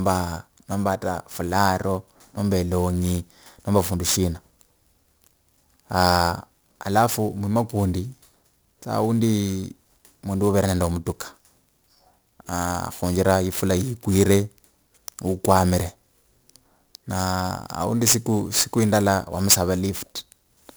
nomba nomba ata ofularo nomba elongi nomba fundu shina. alafu mwima kundi kuvetsa aundi mundu avere nende omutuka aa khunjira ifula yikwire ukwamire naaa aundi siku siku indala wamusave lift